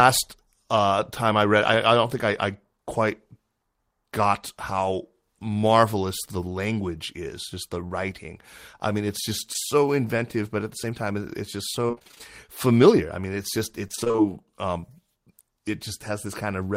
last uh, time I read, I, I don't think I, I quite got how marvelous the language is, just the writing. I mean, it's just so inventive, but at the same time, it's just so familiar. I mean, it's just it's so um, it just has this kind of